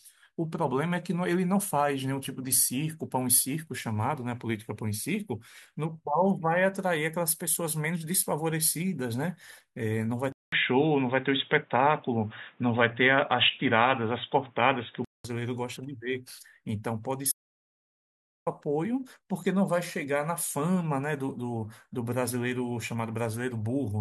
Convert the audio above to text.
O problema é que não- ele não faz nenhum tipo de circo, pão e circo chamado, né, política pão e circo, no qual vai atrair aquelas pessoas menos desfavorecidas, né? Eh, não vai ter o show, não vai ter o espetáculo, não vai ter a- as tiradas, as cortadas que o brasileiro gosta de ver. Então pode ser apoio, porque não vai chegar na fama, né, do, do do brasileiro chamado brasileiro burro,